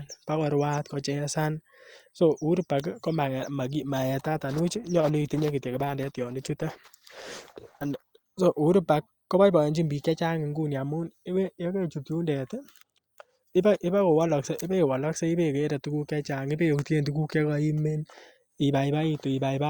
bakorwaat kochesan so Uhuru park komaetat anibuch nyolu kityo itindoi kipandet yon ichute so Uhuru park koboiboenjin biik chechang nguni amun yekeichut yundet ih ibokowolokse ibewoloksei ibekere tuguk chechang ibeutyen tuguk chekoimin ibaibaitu